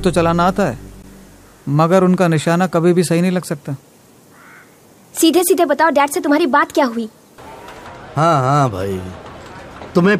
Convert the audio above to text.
तो चलाना आता है मगर उनका निशाना कभी भी सही नहीं लग सकता सीधे सीधे बताओ डैड से तुम्हारी बात क्या हुई हाँ हाँ भाई तुम्हें